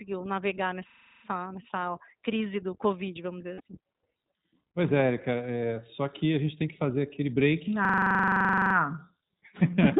conseguiu navegar nessa nessa crise do Covid, vamos dizer assim. Pois é, Érica, é, só que a gente tem que fazer aquele break. Ah.